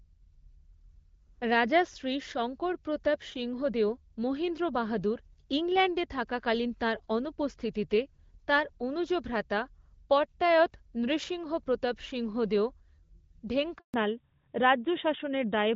রাজা শ্রী শঙ্করপ্রতাপ সিংহদেও মহিন্দ্র বাহাদুর ইংল্যান্ডে থাকাকালীন তাঁর অনুপস্থিতিতে, তাঁর অনুজ ভ্রাতা পট্টায়ৎ নৃসিংহপ্রতাপ সিংহদেও ঢেঙ্কানাল রাজ্য শাসনের